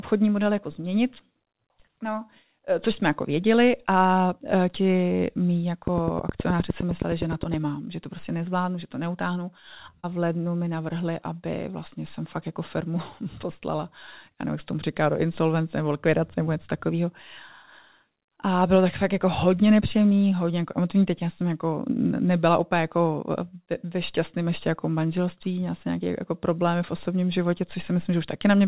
obchodní model jako změnit. No, Eh, což jsme jako věděli a eh, ti mý jako akcionáři se mysleli, že na to nemám, že to prostě nezvládnu, že to neutáhnu a v lednu mi navrhli, aby vlastně jsem fakt jako firmu poslala, já nevím, jak se tomu říká, do insolvence nebo likvidace nebo něco takového. A bylo tak fakt jako hodně nepříjemný, hodně jako emotivní. Teď já jsem jako nebyla úplně jako eh, ve šťastném ještě jako manželství, měla jsem nějaké jako problémy v osobním životě, což si myslím, že už taky na mě